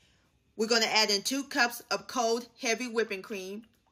we're going to add in two cups of cold, heavy whipping cream.